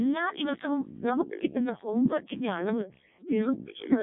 എല്ലാ ദിവസവും നമുക്ക് കിട്ടുന്ന ഹോം വർക്കിന്‍റെ അളവ് വെറുപ്പിക്കുന്നതാണ്